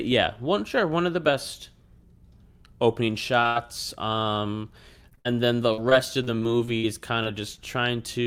yeah. One, sure. One of the best opening shots. Um, and then the rest of the movie is kind of just trying